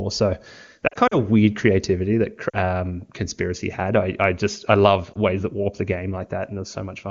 So that kind of weird creativity that um, conspiracy had. I, I just I love ways that warp the game like that, and it was so much